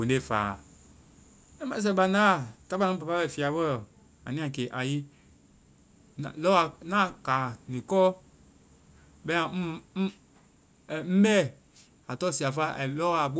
koŋde fa a. Ŋ leŋmɛsɛ bandaa, táai bhii ya ŋ papa bɛ fiabɔɛ ɔ. Anu ya ke aii. Lɔwa, naa kaa niikɔɔ. Bɛma ŋ bɛɛ, a tɔ̀ŋ siaffa. Ai lɔwaa-a bo